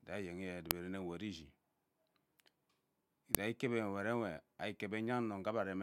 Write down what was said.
rei edubo rene uwet ishi rai rene nwet ewe ari ikep enya ono ngee abe arem